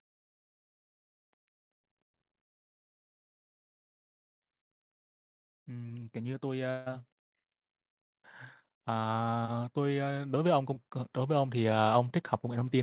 Ừm, kiểu như tôi ờ, ờ, tôi ờ, đối với ông công đối với ông thì ờ, ông thích học công nghệ thông tin đúng không